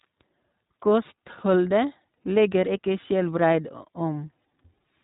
Kostholdet legger ikke Skjelbreid om.